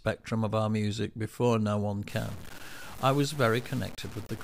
spectrum of our music before No One Can, I was very connected with the